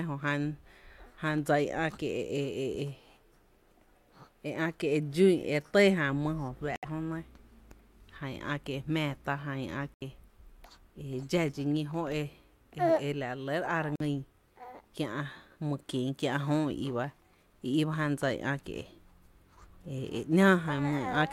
jö, jan dsa i ä’ kie’ e e e ä’ kie’ dxún e re tɇɇ jan my re fⱥⱥ’ra jö nɇ jan i ä’ kie´e jmⱥⱥ ta i ä’ kie´e dxa dxi ñí jö e la re lɇ re a re ngýn kiä’ my kien, kiä’ jöö i i ba jan dsa i ä’ kie’ e ‘náá jan my i ä’